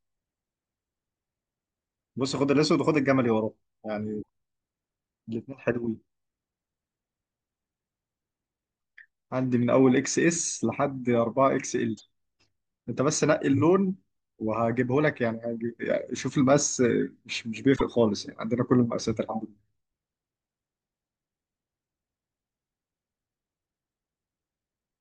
بص خد الاسود وخد الجملي وراه يعني الاثنين حلوين عندي من اول اكس اس لحد 4 اكس ال انت بس نقي اللون وهجيبه لك يعني, هجيب- يعني شوف المقاس آه، مش مش بيفرق خالص يعني عندنا كل المقاسات الحمد